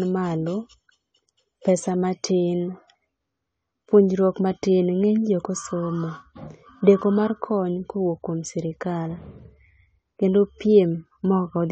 malo, pesa matin, puonjruok matin ng'enyji ok osomo, deko mar kony kowuok kuom sirkal, kendo piem maok odhi